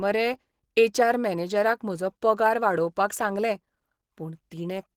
मरे एच.आर. मॅनेजराक म्हजो पगार वाडोवपाक सांगलें पूण तिणें